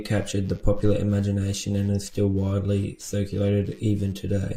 captured the popular imagination and is still widely circulated even today.